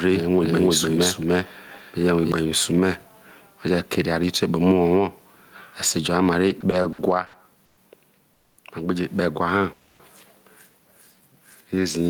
ore me re nya ye rue igbensu me, me je ko kpo ore me re nya ye rue igbe nsu me me je nya ykeria ri te omo owowo, esejo ha mare kpo egua, ma gbe je kpo egua ha mare ziye